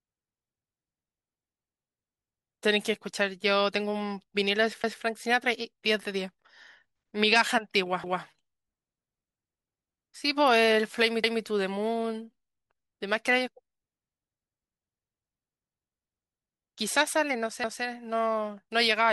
Tenés que escuchar, yo tengo un vinilo de Frank Sinatra y 10 de 10. Migaja antigua. Sí, pues el Fly Me to the Moon. Demás que hay- quizás sale, no sé, no, no llega